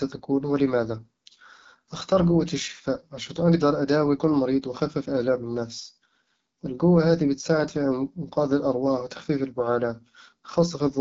ستكون، ولماذا؟ أختار قوة الشفاء، عشان أقدر أداوي كل مريض وأخفف آلام الناس القوة هذي بتساعد في إنقاذ الأرواح وتخفيف المعاناة، خاصة في